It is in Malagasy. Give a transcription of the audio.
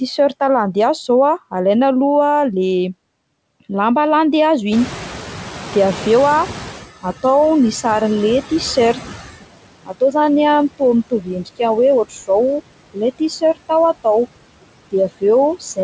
tiserta landihazo a, alaina aloha le lamba landihazo iny, de avy eo a atao ny sarin'le tiserta, atao zany a atao mitovy endrika hoe ohatr'izao 'lay tiserta ho atao, de avy eo